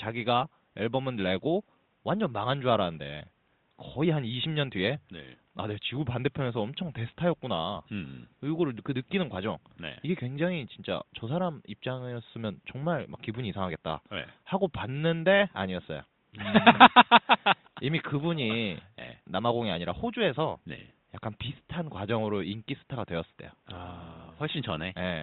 자기가 앨범은 내고 완전 망한 줄 알았는데 거의 한 20년 뒤에 네. 아, 내 네, 지구 반대편에서 엄청 데스타였구나 음. 이거를 음. 그 느끼는 과정. 네. 이게 굉장히 진짜 저 사람 입장이었으면 정말 막 기분이 이상하겠다 네. 하고 봤는데 아니었어요. 음. 이미 그분이 네. 남아공이 아니라 호주에서 네. 약간 비슷한 과정으로 인기 스타가 되었을 때요. 아, 훨씬 전에. 네,